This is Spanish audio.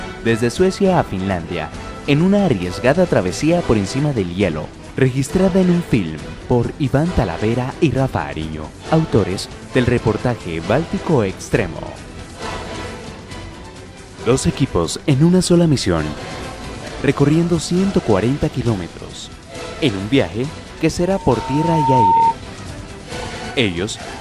desde Suecia a Finlandia, en una arriesgada travesía por encima del hielo, registrada en un film por Iván Talavera y Rafa Ariño, autores del reportaje Báltico Extremo dos equipos en una sola misión, recorriendo 140 kilómetros, en un viaje que será por tierra y aire. Ellos